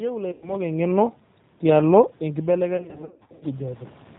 keyieu ilairemok eng'eno tialo enkibelekenyata enkijape